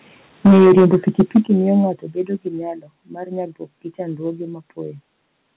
Ng'eyo riembo pikipiki miyo ng'ato bedo gi nyalo mar nyagruok gi chandruoge mapoya.